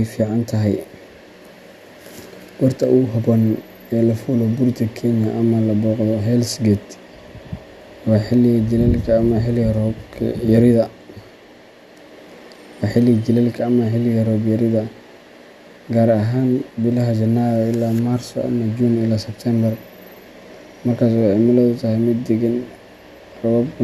fican tahay. Goorta ugu habboon ee la fuulo Buurta Kenya ama la booqdo Hell's Gate waa xilliga jiilaalka ama xilliga roob-yarida, gaar ahaan bilaha Janaayo ilaa Maarso ama Juun ilaa Sebtembar, markaas oo cimiladu tahay mid deggan, roobabkuna